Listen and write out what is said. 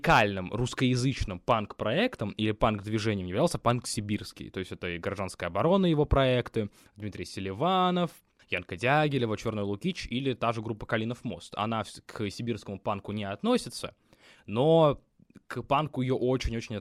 уникальным русскоязычным панк-проектом или панк-движением являлся панк сибирский. То есть это и гражданская оборона его проекты, Дмитрий Селиванов, Янка Дягилева, Черный Лукич или та же группа Калинов мост. Она к сибирскому панку не относится, но к панку ее очень-очень